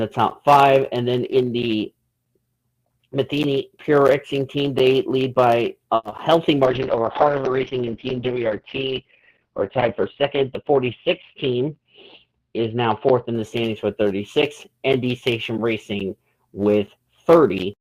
the top five. And then in the Manthey Pure Racing team, they lead by a healthy margin over Heart of Racing and Team WRT. Are tied for second. The 46 team is now fourth in the standings with 36, and D Station Racing with 30